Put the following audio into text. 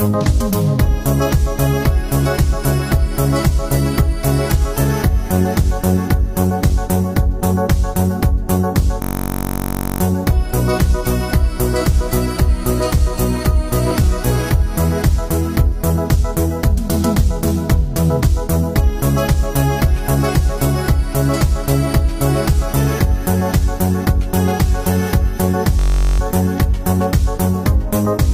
Thank you.